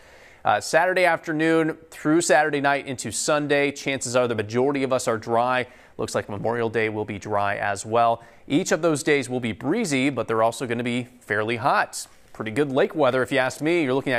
Uh, Saturday afternoon through Saturday night into Sunday, chances are the majority of us are dry. Looks like Memorial Day will be dry as well. Each of those days will be breezy, but they're also going to be fairly hot. Pretty good lake weather, if you ask me. You're looking at